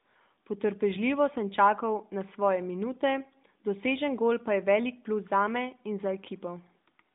Potrpežljivo sem čakal na svoje minute, dosežen gol pa je velik plus zame in za ekipo.